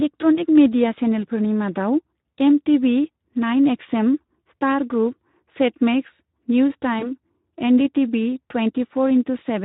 electronic media चैनेलफोरनि मादाव MTV, nine XM, Star group, Set Max, news time, NDTV twenty four into